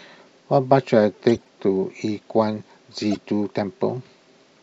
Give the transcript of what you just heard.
what bus should I take to Yu Huang Zhi Zun Temple